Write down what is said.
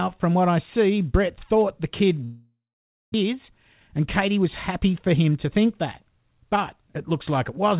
from what I see, Brett thought the kid his, and Katie was happy for him to think that. But it looks like it wasn't.